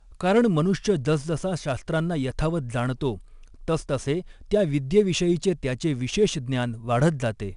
कारण मनुष्य जसजसा शास्त्रांना यथावत जाणतो तसतसे त्या विद्येविषयीचे त्याचे विशेष ज्ञान वाढत जाते